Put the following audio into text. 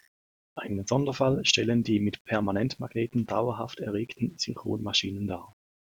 Einen Sonderfall stellen die mit Permanentmagneten dauerhaft erregten Synchronmaschinen dar.